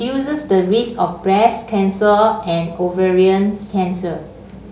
reduces the risk of breast cancer and ovarian cancer